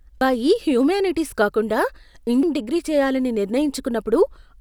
అబ్బాయి హ్యుమానిటీస్ కాకుండా engineering degree చేయాలని నిర్ణయించుకున్నప్పుడు